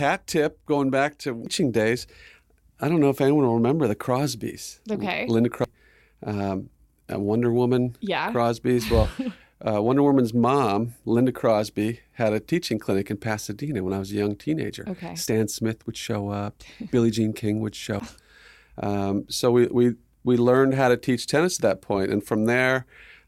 hat tip going back to my teaching days. I don't know if anyone will remember the Crosbys. Okay. Linda Crosby, um, uh, Wonder Woman. Yeah. Crosbys. Well, uh, Wonder Woman's mom, Linda Crosby, had a teaching clinic in Pasadena when I was a young teenager. Okay. Stan Smith would show up. Billie Jean King would show Um, so we, we we learned how to teach tennis at that point, and from there,